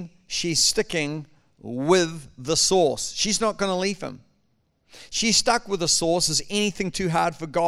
she's sticking with the source. She's not going to leave him. She's stuck with the source. Is anything too hard for God?